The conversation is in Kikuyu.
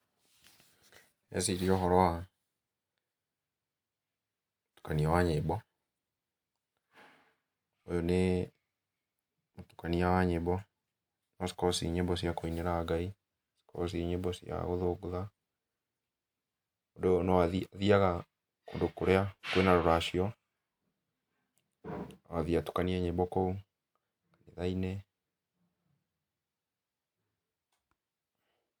Ndĩreciria ũhoro wa, ,mũtukanio wa nyĩmbo, ,ũyũ nĩ mũtukania wa nyĩmbo, no cikorwo ciĩ nyĩmbo cia kũinĩra Ngai, no cikorwo ciĩ nyĩmbo cia gũthũngũtha, mũndũ ũyũ no athiaga kũndũ kũrĩa kwĩna rũracio, no athiĩ atukanie nyĩmbo kũu, kanitha-inĩ,